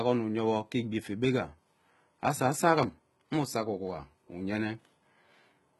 ono uyewo gee efigwega asaso aghum sak ugwuga uyene